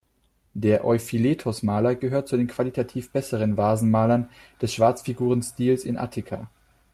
Der Euphiletos-Maler gehört zu den qualitativ besseren Vasenmalern des schwarzfigurigen Stils in Attika.